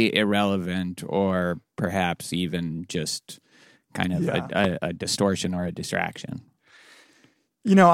irrelevant, or perhaps even just kind of yeah. a, a, a distortion or a distraction? You know,